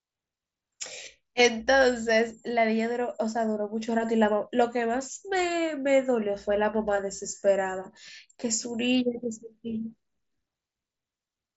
Entonces, la niña duró, o sea, duró mucho rato y la, mam- lo que más me, me dolió fue la mamá desesperada, que su niña, que su niña.